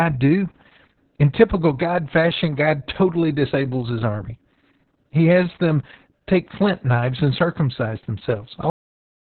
God do? In typical God fashion, God totally disables his army. He has them take flint knives and circumcise themselves, all fighting